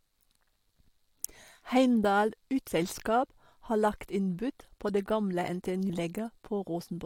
Heimdal utbyggingsselskap har lagt inn bud på det gamle NTNU-anlegget på Rosenborg.